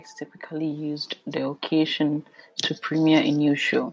typically used the occasion to premiere a new show,